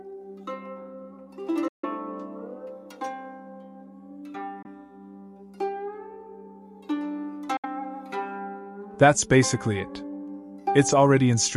That's basically it. It's already in